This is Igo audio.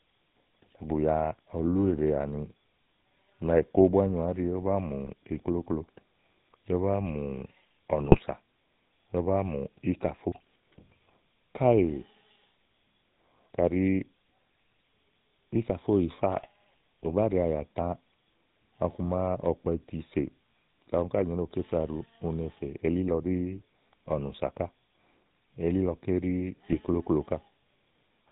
màa ìkó búá nyoà áɖi ówó báa mu iklóklo, ówó báa mù ɔ̀nù sà, ówó báa mù íkàfó káèè kàɖi íkàfó yìifáà. ù bá ɖìi àyàtã ɔku màa ɔ̀kpɛ̀ɛ ɛti fèè kaɖi úni ká nyrèéwu ké fe aɖu une fè elílɔ ɖi ɔ̀nùsà ká elílɔké ɖí iklóklo ká